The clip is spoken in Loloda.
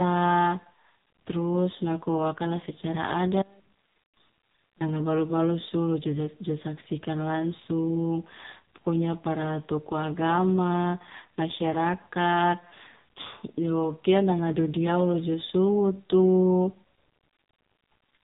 trus wo akana secara adat nanga balu balusu lo joja jo saksikan langsung, pokonya para tokoh agama, masyarakat o kia nanga dodiawu lo jo suwutu